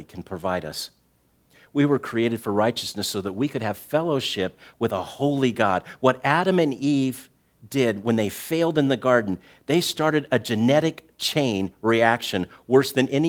can provide us. We were created for righteousness so that we could have fellowship with a holy God. What Adam and Eve did when they failed in the garden, they started a genetic chain reaction worse than any